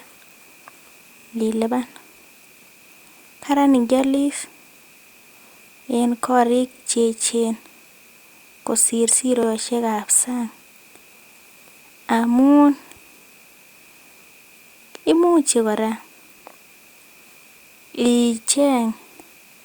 ilipan karan ngiolis en korik cheechen kosir sirosiek ab sang amun imuch kora icheng